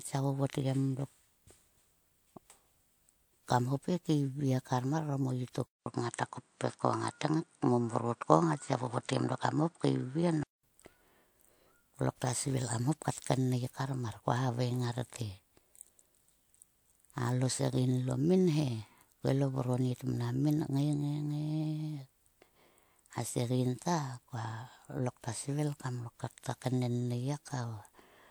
sia vovotgem dok kain hop he keivie kar mar orom o itok ruk ngata kopet ko ngat ngai kmomrot ko ngat sia vovotgem dok kam ngai keivie ko nop. Klokta svil kam hop kainnei kar mar. Ko haveng ngarte. Alo segein lomin he. Klo vur onnit mnam min ngai ngai. A segein ta. Kua lokta svil kam lokta kaenennei ka.